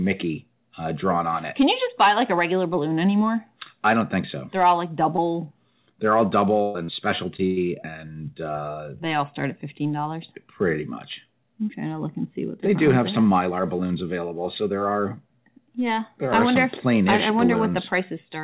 Mickey uh, drawn on it. Can you just buy like a regular balloon anymore? I don't think so. They're all like double. They're all double and specialty, and uh, they all start at fifteen dollars. Pretty much. I'm trying to look and see what they do have. Some mylar balloons available, so there are yeah, there I wonder if, I, I wonder balloons. what the prices start